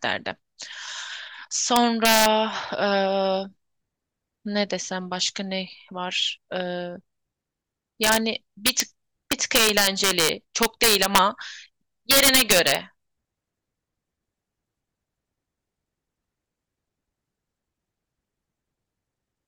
karakterde. Sonra eee, ne desem başka ne var? Eee, yani bir tık bir tık eğlenceli. Çok değil ama yerine göre.